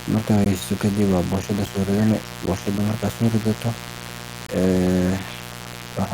waa karin kadib boshada ayaa soo ridani kadib